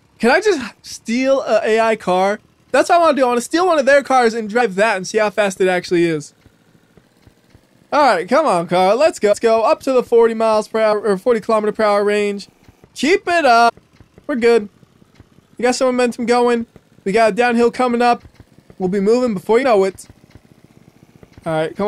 Can I just steal an AI car? That's what I want to do. I want to steal one of their cars and drive that and see how fast it actually is. Alright, come on, car. Let's go. go. Up to the 40 miles per hour or 40 kilometer per hour range. Keep it up. We're good. We got some momentum going. We got a downhill coming up. We'll be moving before you know it. Alright, come